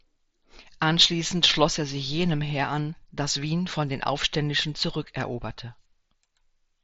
Anschließend schloss er sich jenem Heer an, das Wien von den Aufständischen zurückeroberte.